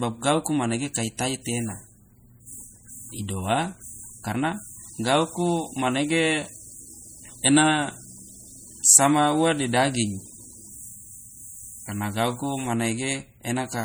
gauku manege kai taiti ena idoa karna gauku manege ena sama uwa de daging karna gauku manege ena ka